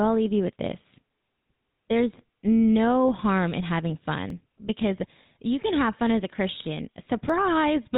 I'll leave you with this. There's no harm in having fun because you can have fun as a Christian. Surprise, but